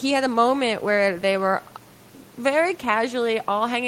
he had a moment where they were very casually all hanging